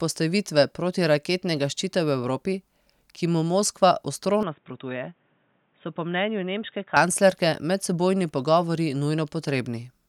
postavitve protiraketnega ščita v Evropi, ki mu Moskva ostro nasprotuje, so po mnenju nemške kanclerke medsebojni pogovori nujno potrebni.